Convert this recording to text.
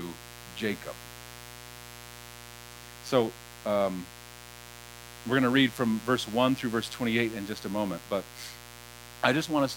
Jacob. So um, we're going to read from verse 1 through verse 28 in just a moment, but I just want us